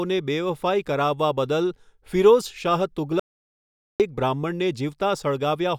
બેવફાઈ કરાવવા બદલ ફિરોઝ શાહ તુઘલક એક બ્રાહ્મણને જીવતા સળગાવ્યા